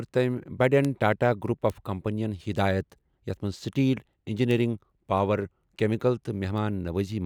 تٔمۍ بٔڑٮ۪ن Tata group of کمپنین ہدایت، یتھ منٛز سٹیل، انجینئرنگ، پاور، کیمیکل تہٕ مہمان نوازی